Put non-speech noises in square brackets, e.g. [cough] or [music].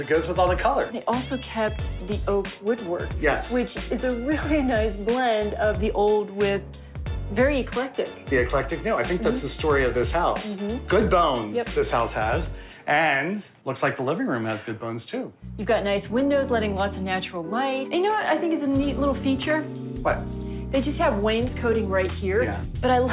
it goes with all the color. They also kept the oak woodwork. Yes. Which is a really [laughs] nice blend of the old with very eclectic. The eclectic, no, I think that's mm -hmm. the story of this house. Mm -hmm. Good bones yep. this house has, and looks like the living room has good bones too. You've got nice windows letting lots of natural light. And you know what I think is a neat little feature? What? They just have wainscoting right here. Yeah. But I [laughs]